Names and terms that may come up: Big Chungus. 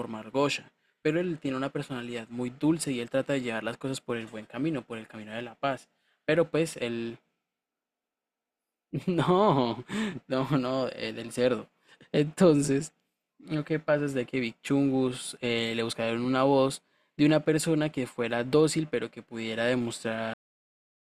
por Margosha. Pero él tiene una personalidad muy dulce y él trata de llevar las cosas por el buen camino, por el camino de la paz. Pero pues él No, no, no, eh, del cerdo. Entonces, lo que pasa es de que Big Chungus eh, le buscaron una voz de una persona que fuera dócil, pero que pudiera demostrar,